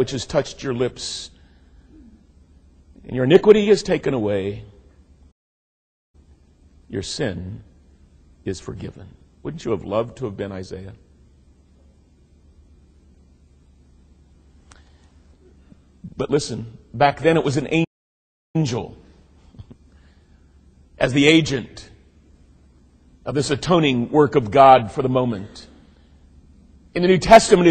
which has touched your lips, and your iniquity is taken away, your sin is forgiven. Wouldn't you have loved to have been Isaiah? But listen, back then it was an angel as the agent of this atoning work of God for the moment. In the New Testament,